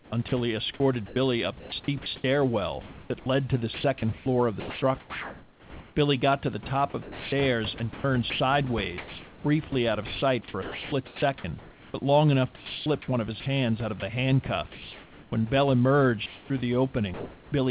until he escorted Billy up the steep stairwell that led to the second floor of the structure. Billy got to the top of the stairs and turned sideways, briefly out of sight for a split second, but long enough to slip one of his hands out of the handcuffs. When Bell emerged through the opening, Billy